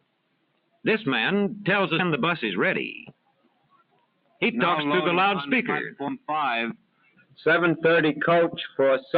this man tells us when the bus is ready. He talks through the loudspeaker. Platform five. 7:30 coach for